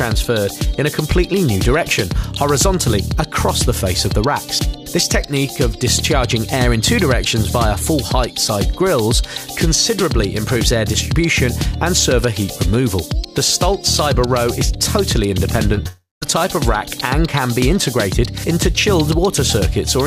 transferred in a completely new direction, horizontally across the face of the racks. This technique of discharging air in two directions via full height side grills considerably improves air distribution and server heat removal. The Stulz Cyber Row is totally independent the type of rack and can be integrated into chilled water circuits or